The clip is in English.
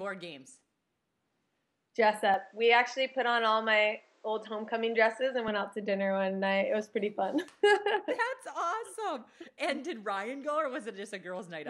board games. Dress up. We actually put on all my old homecoming dresses and went out to dinner one night. It was pretty fun. That's awesome. And did Ryan go or was it just a girls' night